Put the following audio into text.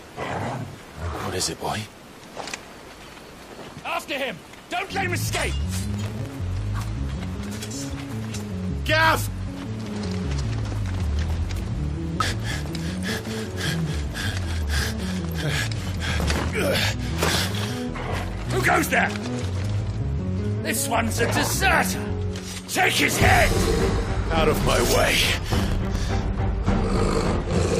what is it, boy? After him! Don't let him escape! Gav! Who goes there? This one's a deserter! Take his head! Out of my way!